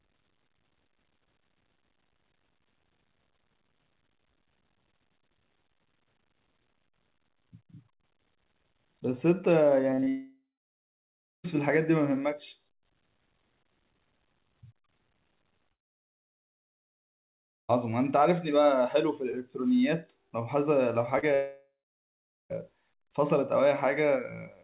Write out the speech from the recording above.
بس انت يعني في الحاجات دي ما يهمكش عظمه انت عارفني بقى حلو في الالكترونيات لو حاجه لو حاجه فصلت او اي حاجه